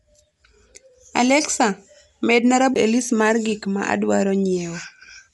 alexa, medna rabolo e list mar gik ma adwaro nyiewo